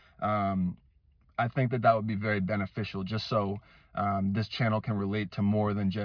Um, I think that that would be very beneficial just so um, this channel can relate to more than